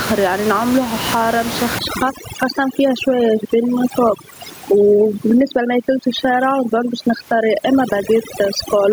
علخر نعملوها حارة مشخشخة خاصة فيها شوية جبن من فوق ،بالنسبة لماكلة الشارع نظن بش نختار اما باقيت سكالوب